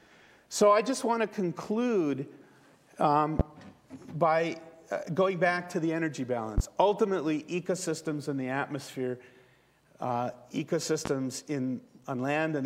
So I just want to conclude um, by uh, going back to the energy balance. Ultimately, ecosystems in the atmosphere, uh, ecosystems in, on land and